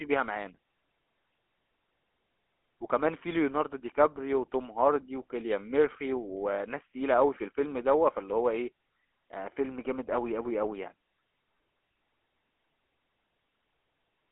بيها معانا وكمان في ليوناردو دي كابريو وتوم هاردي وكيليان ميرفي وناس تقيلة قوي في الفيلم دوت فاللي هو ايه آه فيلم جامد قوي قوي قوي يعني